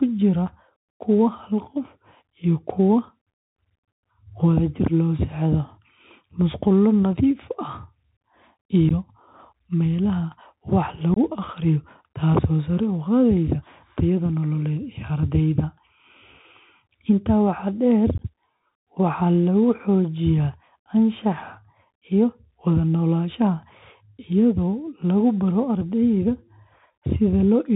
jira kuwa hal qof ah iyo kuwo wadajir loo seexdo, musqulo nadiif ah, iyo meelaha wax lagu akhriyo, taasoo sare u qaadaysa tayada nololeed ee ardayga. Intaa waxaa dheer, waxaa lagu xoojiyaa anshaxa iyo wada noolaanshaha iyadoo lagu baro ardayda sida loo